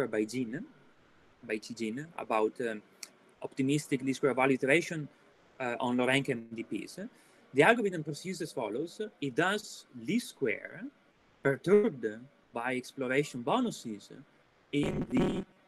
by Jin, by Chi Jin, about um, optimistic least square value iteration uh, on low rank MDPs. The algorithm proceeds as follows: it does least square perturbed by exploration bonuses in the